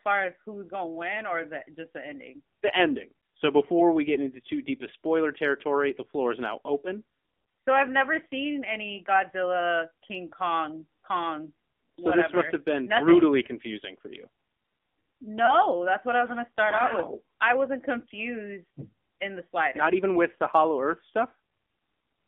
far as who's going to win or the, just the ending? The ending. So before we get into too deep a spoiler territory, the floor is now open. So I've never seen any Godzilla, King Kong, Kong. So this must have been Nothing. brutally confusing for you. No, that's what I was going to start wow. out with. I wasn't confused in the slightest. Not even with the Hollow Earth stuff.